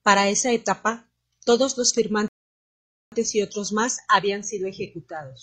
Para esa etapa, todos los firmantes y otros más habían sido ejecutados.